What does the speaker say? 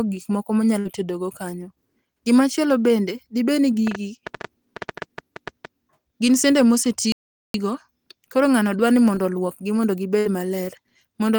gik moko ma onyalo tedogo kanyo, gimachielo bende di bed ni gigi gin sende mosetigo koro nga'nno dwaro ni mondo olwokgi mondo gi bed maler mondo